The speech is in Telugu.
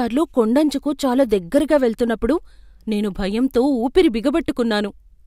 సార్లు కొండంచుకు చాలా దగ్గరగా వెళ్తున్నప్పుడు నేను భయంతో ఊపిరి బిగబట్టుకున్నాను.